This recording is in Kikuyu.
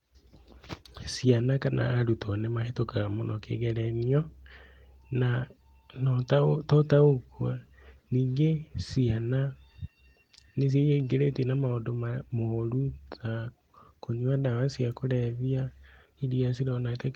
Ciana kana arutwo nĩ mahĩtũkaga mũno kĩgeranio, na to ta ũguo, ningĩ ciana nĩciingĩrĩtie na maũndũ moru ta kũnyua ndawa cia kũrebia, irĩa cirona